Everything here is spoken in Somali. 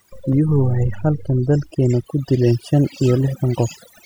Biyuhu waxay halkan dalkeena ku dileen shan iyo lixdan qof.